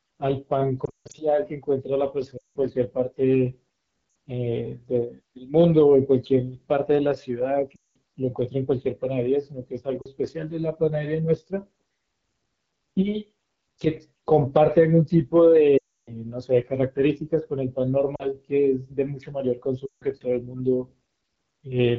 al pan comercial que encuentra la persona cualquier parte eh, de- del mundo o en cualquier parte de la ciudad que lo encuentra en cualquier panadería, sino que es algo especial de la panadería nuestra y que comparte algún tipo de, no sé, de características con el pan normal, que es de mucho mayor consumo que todo el mundo eh,